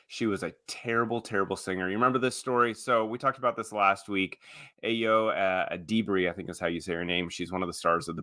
she was a terrible, terrible singer. You remember this story? So we talked about this last week. Ayo uh, Edebiri, I think is how you say her name. She's one of the stars of The